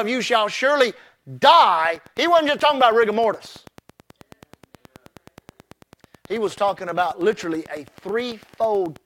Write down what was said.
you shall surely die, he wasn't just talking about rigor mortis. He was talking about literally a threefold